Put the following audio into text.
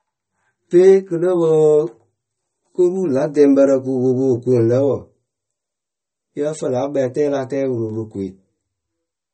Pe kɨ lǝ pǝ ko ru lǎ dɛŋbǝrǝ kɨ wɨ po poŋ wɨ kooŋ lǝ wɔɔ, yǝ́ǝ fɨ lǎ kpɛɛtɛɛwǝ la tɛɛ rɨ Worokoe